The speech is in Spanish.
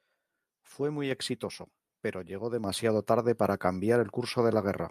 Fue muy exitoso, pero llegó demasiado tarde para cambiar el curso de la guerra.